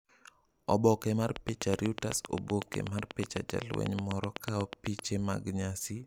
Oboke mar picha Reuters Oboke mar picha Jalweny moro kawo piche mag nyasi